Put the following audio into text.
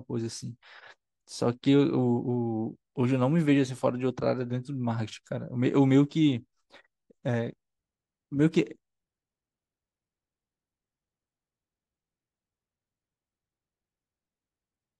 coisa assim? Só que eu, o, o- hoje eu não me vejo assim fora de outra área dentro do marketing, cara. O, me, o meu que. É, o meu que.